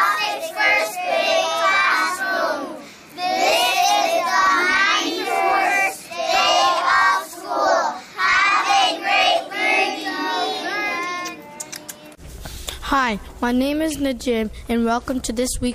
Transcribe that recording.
Hi, my name is Najim, and welcome to this week's